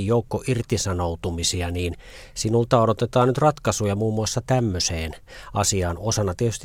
joukko irtisanoutumisia, niin sinulta odotetaan nyt ratkaisuja muun muassa tämmöiseen asiaan osana tietysti